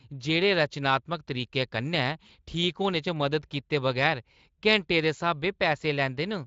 जेह्ड़े रचनात्मक तरीके कन्नै ठीक होने च मदद कीते बगैर घैंटें दे स्हाबें पैसे लैंदे न।